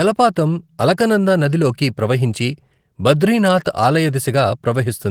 జలపాతం అలకనంద నదిలోకి ప్రవహించి, బద్రీనాథ్ ఆలయదిశగా ప్రవహిస్తుంది.